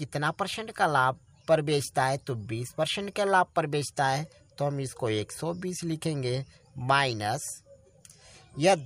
कितना परसेंट का लाभ पर बेचता है तो बीस परसेंट का लाभ पर बेचता है तो हम इसको एक सौ बीस लिखेंगे माइनस या